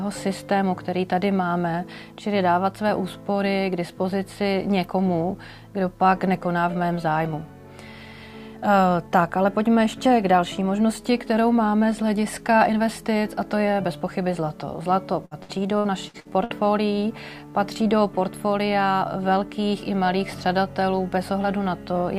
systému, který tady máme, čili dávat své úspory k dispozici někomu, kdo pak nekoná v mém zájmu. Eh, tak, ale pojďme ještě k další možnosti, kterou máme z hlediska investic, a to je bez pochyby zlato. Zlato patří do našich portfolií, patří do portfolia velkých i malých střadatelů bez ohledu na to,